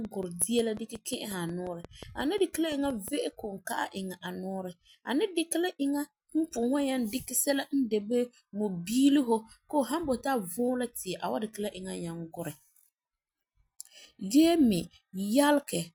gurɛ dia la kɛ'ɛse a nɔɔrɛ A ni dikɛ la iŋa ve'e ko'om ma'a iŋɛ a nɔɔrɛ. A dikɛ la iŋa n pugum wan nyaŋɛ dikɛ sɛla n de wuu mui biilihu koo hu han boti a vɔɔ la tia a ni dikɛ la iŋa nyaŋɛ gurɛ fee mi nyagelɛ